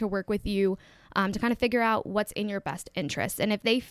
to work with you um, to kind of figure out what's in your best interest. And if they